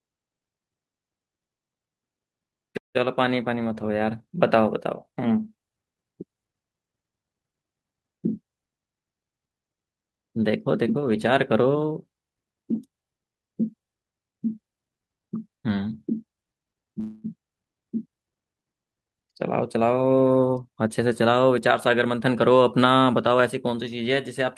चलो पानी पानी मत हो यार बताओ बताओ हम्म देखो देखो विचार करो हम्म चलाओ चलाओ अच्छे से चलाओ विचार सागर मंथन करो अपना बताओ ऐसी कौन सी चीज है जिसे आप